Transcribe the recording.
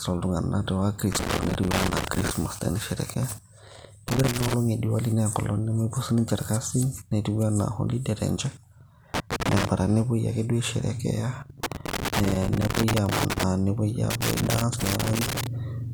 tooltung'anak te wakristo netiu anaa christmas tenisherekea neeku ore enoolng e diwali naa enkolong nemepuo siniche irkasin netiu anaa holiday tenche neebara nepuoi ake duo aisherekea ee nepuoi amanaa nepuoi aapuoi ai dance neranyi